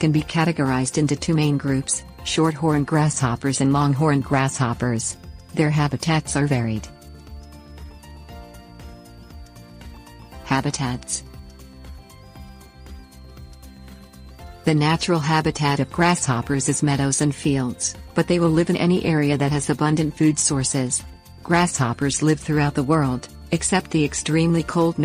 can be categorized into two main groups, shorthorn grasshoppers and longhorn grasshoppers. Their habitats are varied. Habitats The natural habitat of grasshoppers is meadows and fields, but they will live in any area that has abundant food sources. Grasshoppers live throughout the world, except the extremely cold